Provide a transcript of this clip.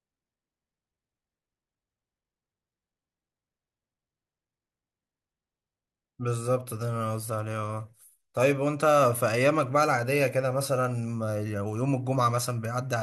بالظبط ده اللي انا قصدي عليه اه طيب وانت في ايامك بقى العادية كده مثلا ما- او يوم الجمعة مثلا بيعدي